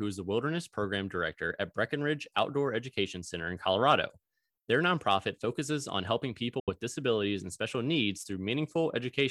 who is the Wilderness Program Director at Breckenridge Outdoor Education Center in Colorado. Their nonprofit focuses on helping people with disabilities and special needs through meaningful, educational,